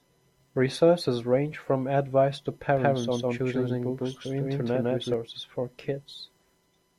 Resources range from advice to parents on choosing books to internet resources for kids.